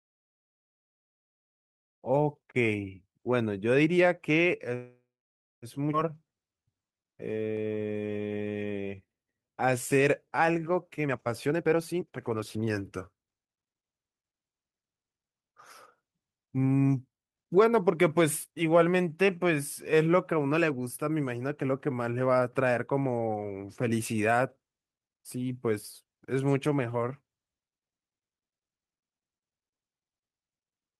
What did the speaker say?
Ok. Bueno, yo diría que es mucho mejor. Eh, hacer algo que me apasione, pero sin reconocimiento. Mm, bueno, porque pues igualmente pues es lo que a uno le gusta, me imagino que es lo que más le va a traer como felicidad. Sí, pues es mucho mejor.